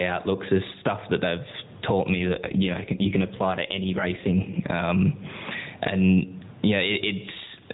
outlooks. There's stuff that they've taught me that you know can, you can apply to any racing, um, and yeah, it, it's